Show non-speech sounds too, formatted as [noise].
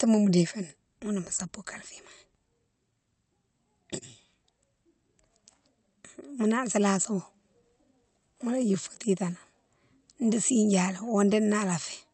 mo défoni ghounne mo same boukalé fi magnama, [noise] mo lansa laso mola yike fo titanan ndi sih dialé odi nala fé,